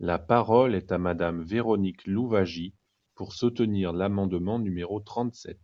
La parole est à Madame Véronique Louwagie, pour soutenir l’amendement numéro trente-sept.